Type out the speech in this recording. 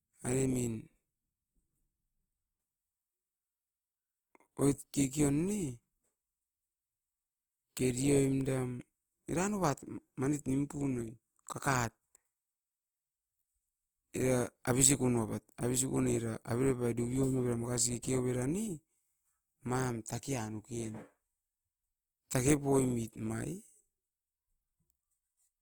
Aine min oit kekeion ne, kerioim da eran noat manit nim punoi, kakat era avisiko nupat, aviskoera avere aruruvi ora makasi keke overa ne mam takean ukuen ma ai